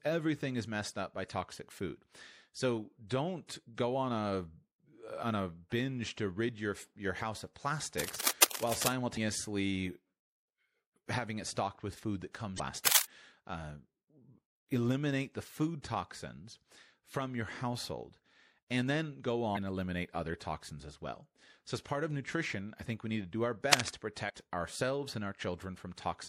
everything is messed up by toxic food. So don't go on a on a binge to rid your your house of plastics while simultaneously having it stocked with food that comes plastic. Uh, eliminate the food toxins from your household and then go on and eliminate other toxins as well. So, as part of nutrition, I think we need to do our best to protect ourselves and our children from toxic